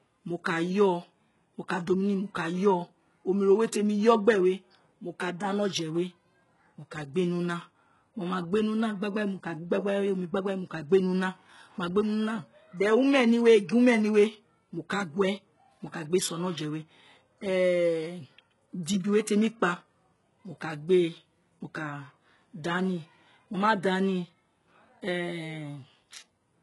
mo ka yo o mo ka da ani ni omi ro we ti emi yo gbe we mo ka da ni oje we mo kagbe ni una wo magbee ni una, gbegbe mo ka mu gbagbe we, moka gbe ni una, mo gba gbe ni una then, umeni we, ukumeni we, mo ka gue e mo ka gbe so ni oje we idibi